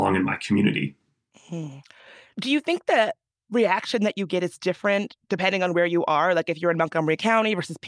belong in my community. Hmm. Do you think that reaction that you get is different depending on where you are? Like if you're in Montgomery County versus